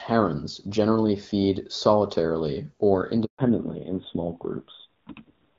herons generally feed solitarily or independently in small groups.